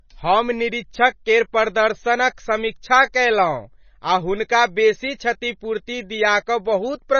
हम निरीक्षक केर प्रदर्शनक समीक्षा कयलहुँ आ हुनका बेसी क्षतिपूर्ति दिया कऽ बहुत